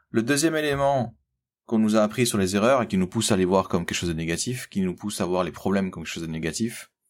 Le deuxième élément qu'on nous a appris sur les erreurs et qui nous pousse à les voir comme quelque chose de négatif, qui nous pousse à voir les problèmes comme quelque chose de négatif,